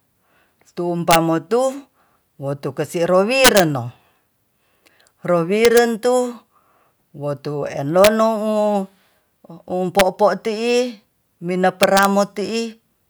tuumpamotu wotukesirowireno rowirentu wotu elnon nou uumpopo tii minaparamo tii